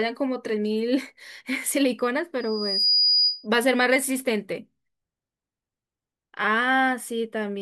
vayan como 3000 siliconas, pero pues va a ser más resistente. Ah, sí, también.